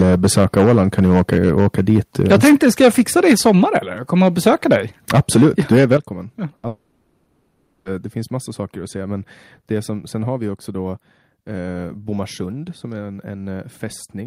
eh, besöka Åland kan ju åka, åka dit. Eh. Jag tänkte, ska jag fixa det i sommar eller? Komma och besöka dig? Absolut, du är välkommen. Alla det finns massa saker att se, men det som, sen har vi också då eh, Bomarsund som är en, en eh, fästning